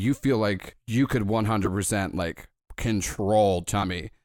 you feel like you could 100% like control Tommy